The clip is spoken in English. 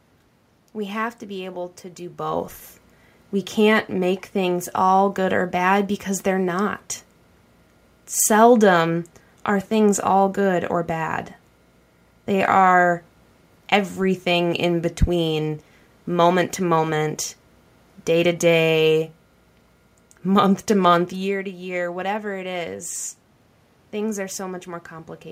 We have to be able to do both we can't make things all good or bad because they're not. Seldom are things all good or bad. They are everything in between, moment to moment, day to day, month to month, year to year, whatever it is. Things are so much more complicated.